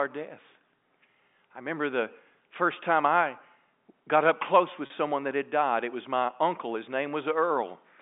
our death. I remember the first time I got up close with someone that had died. It was my uncle. His name was Earl.